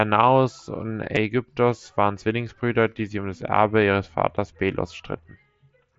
Danaos und Aigyptos waren Zwillingsbrüder, die sich um das Erbe ihres Vaters Belos stritten.